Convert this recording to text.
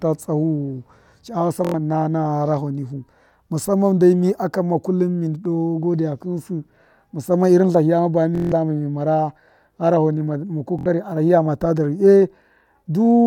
ta tsahu sha’awa sama ṫna na gharaho nihu musamman dai mi akamma kullum mi ndṫ doo godekṫ ghṫnsṫ musamman irin tlahiya ma ba miye mara gharaho nima dṫ dṫma kokari arahiyama ta darhṫ e du